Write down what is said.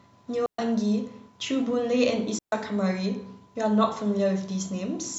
Neo Anngee Chew Boon Lay and Isa Kamari you are not familiar with these names